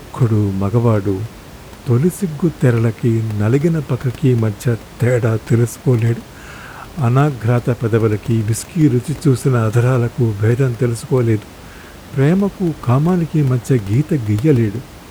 మూర్ఖుడు మగవాడు తొలిసిగ్గు తెరలకి నలిగిన పక్కకి మధ్య తేడా తెలుసుకోలేడు అనాఘ్రాత పెదవులకి విస్కీ రుచి చూసిన అధరాలకు భేదం తెలుసుకోలేదు ప్రేమకు కామానికి మధ్య గీత గీయలేడు